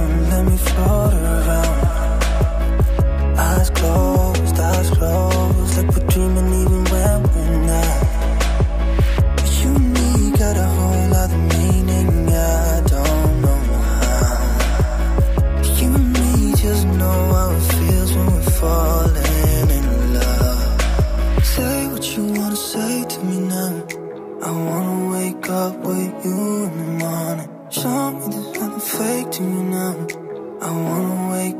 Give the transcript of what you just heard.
Let me float around say to me now? I wanna wake up with you in the morning. Show me there's nothing fake to you now. I wanna